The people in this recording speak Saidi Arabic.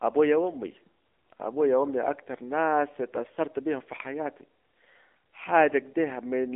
ابويا وامي، ابويا وامي اكتر ناس اتاسرت بيهم في حياتي، حاجة اكده من